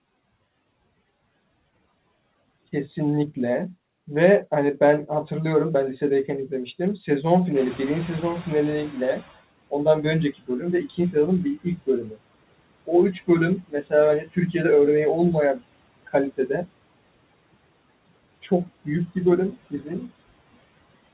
Kesinlikle. Ve hani ben hatırlıyorum ben lisedeyken izlemiştim. Sezon finali, birinci sezon finaliyle ondan bir önceki bölüm ve ikinci sezonun bir- ilk bölümü. O üç bölüm mesela hani Türkiye'de örneği olmayan kalitede Çok büyük bir bölüm dizi.